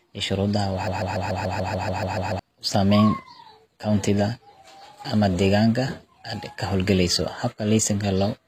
iyo shuruudaha waxaa u saameeya county-ga ama degmada aad ka howlgelayso. Habka laysanka loogu